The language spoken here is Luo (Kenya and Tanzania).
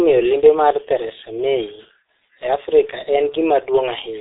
momiyo limbe mar Theresa May e Afrika en gima duong ' ahinya?